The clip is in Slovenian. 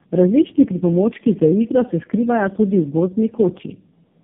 Različni pripomočki za igro se skrivajo tudi v gozdni koči.